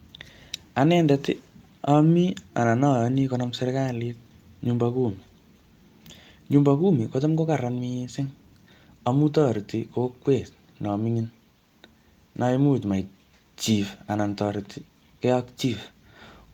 Anendet, amii anan ayani konam seriklit nyumba kumi. Nyumba kumi kocham ko karraran missing amu toreti kokwet no mingin, naimuch mait chief anan ne toretikei ak chief.